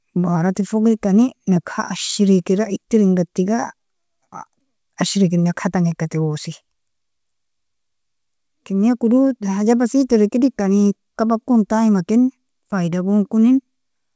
boharatil foga edirkani nakaha shrikera iter ingatiga shriker nakaha tanga ekaterosi kmia kodod haja basit trik edirkani kabakon taamaken faidagoon konin